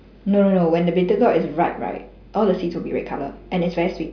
no no no when the bitter gourd is ripe right all the seeds will be red colour and it's very sweet